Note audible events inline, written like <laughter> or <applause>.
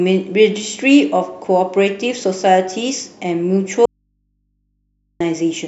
<unintelligible> Registry of Co operative Societies and Mutual Organisations